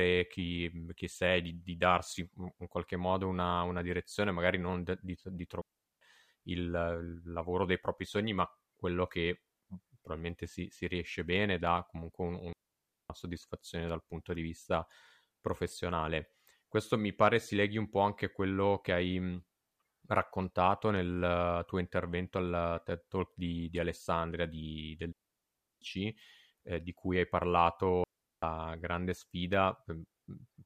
chi, chi sei, di, di, darsi in qualche modo una, una direzione, magari non de, di, di, trovare il, il, lavoro dei propri sogni, ma quello che mm, probabilmente si, si riesce bene, dà comunque un, uno soddisfazione dal punto di vista professionale. Questo mi pare si leghi un po' anche a quello che hai raccontato nel eh, tuo intervento al TED Talk di, di Alessandria di, del 2016, eh, di cui hai parlato della grande sfida per,